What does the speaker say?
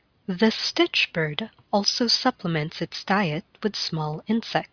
The stitchbird also supplements its diet with small insects.